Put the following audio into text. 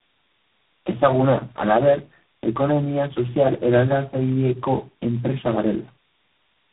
Ezaguna, halaber, ekonomia sozial eraldatzaileko enpresa garela.